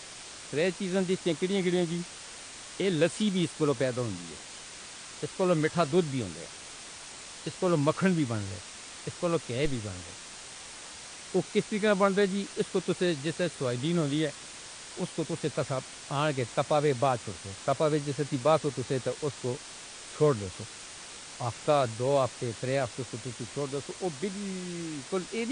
تیرے چینل دی تو اِتنی کڑی جی لسی اِسکو پیدا ہوندی ہے۔ اِسکو میٹھا دودھ وی ہُندا ہے اِسکو مکھن وی بندا ہے اِسکو لو ایہ وی بندے نیں۔ ایہ کس طرحیں توں بندے ہے جِسکو تُسے جیسے سویابین ہو رہی ہے اُسکو تُسے کسا کے تَپ وچ چھوڑ دو۔ تَپ وچ جیسے وی بات تو اُسکو چھوڑ دو۔ ہفتہ دو ہفتے تن ہفتے کو تُسے چھوڑ دو۔ او بالکل اِنہیں